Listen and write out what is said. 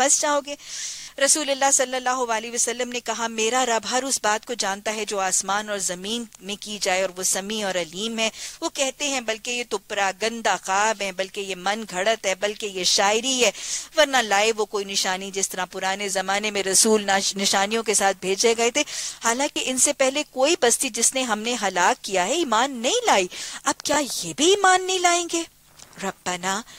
फंस जाओगे रसूल सल्लल्लाहु अलैहि वसल्लम ने कहा मेरा रब हर उस बात को जानता है जो आसमान और ज़मीन में की जाए और वो समी और अलीम है वो कहते हैं बल्कि ये तुपरा तो गंदा खाब है बल्कि ये मन घड़त है बल्कि ये शायरी है वरना लाए वो कोई निशानी जिस तरह पुराने ज़माने में रसूल निशानियों के साथ भेजे गए थे हालांकि इनसे पहले कोई बस्ती जिसने हमने हलाक किया है ईमान नहीं लाई अब क्या ये भी ईमान नहीं लाएंगे रबना